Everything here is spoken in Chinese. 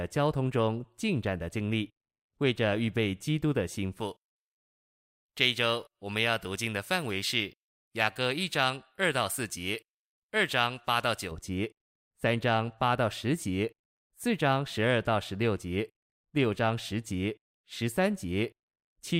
交通中进展的经历，为着预备基督的心腹。这一周我们要读经的范围是雅各一章二到四节，二章八到九节，三章八到十节，四章十二到十六节，六章十节。十三节，七